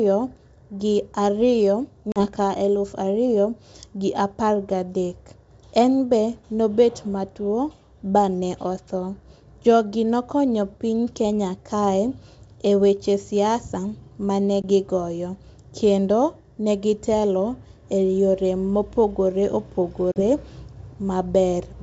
gi ariyo nyaka eluf ariyo gi apar gadek. En be nobet matuo ba ne otho. Jogi nokonyo piny Kenya kae e weche siasa mane gigoyo kendo ne gitelo e yore mopogore opogore maber